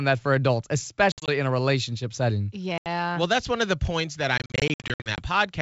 that for adults, especially in a relationship setting. Yeah. Well, that's one of the points that I made during that podcast